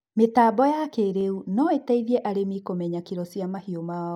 mĩtambo ya kĩrĩu no ĩteithie arĩmi kũmenya kilo cia mahiũ mao